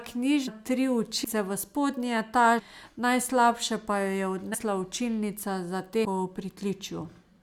knjižnica, tri učilnice v spodnji etaži, najslabše pa jo je odnesla učilnica za tehniko v pritličju.